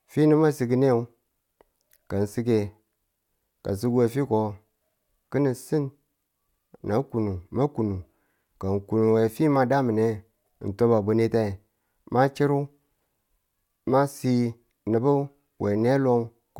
finu na sigdu nge ka ng sigge, ni̱ni si ma kunu ka ng kun we fi ma daminu ng twababunite, ma churu ma si nubu we ne lo